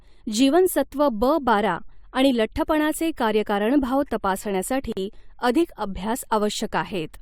जीवनसत्व ब बारा आणि लठ्ठपणाचे कार्यकारणभाव तपासण्यासाठी अधिक अभ्यास आवश्यक आहेत.